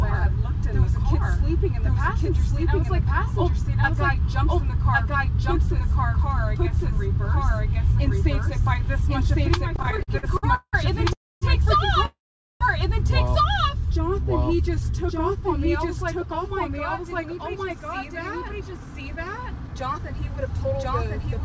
I had looked in the car. There was a kid sleeping in the passenger seat. And I was like, oh, a guy jumps in the car, puts his car, I guess, in reverse and saves it by this much of hitting my freaking car and then takes off. Wow. Jonathan, he just took off on me. I was like, oh my God, did anybody just see that? Jonathan, he would have totaled the, the